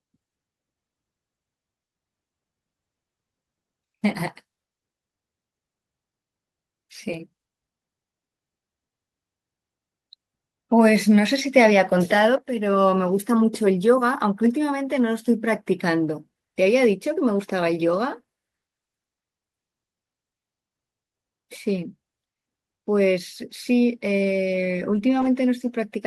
Sí. Pues no sé si te había contado, pero me gusta mucho el yoga, aunque últimamente no lo estoy practicando. ¿Te había dicho que me gustaba el yoga? Sí, pues sí, eh, últimamente no estoy practicando